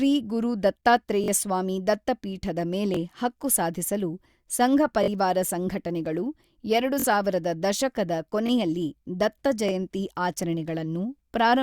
ಗುರು ದತ್ತಾತ್ರೇಯ ಸ್ವಾಮಿ ದತ್ತಪೀಠದ ಮೇಲೆ ಹಕ್ಕು ಸಾಧಿಸಲು ಸಂಘ ಪರಿವಾರ ಸಂಘಟನೆಗಳು ಎರಡು ಸಾವಿರ ರ ದಶಕದ ಕೊನೆಯಲ್ಲಿ ದತ್ತ ಜಯಂತಿ ಆಚರಣೆಗಳನ್ನು